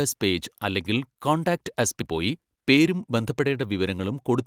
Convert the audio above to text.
us' page അല്ലെങ്കിൽ 'contact us' പോയി പേരും ബന്ധപ്പെടേണ്ട വിവരങ്ങളും